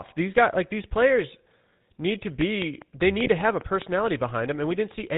These guys, like these players, need to be. They need to have a personality behind them, and we didn't see